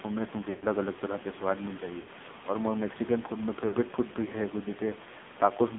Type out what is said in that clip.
ज्यादा पसंद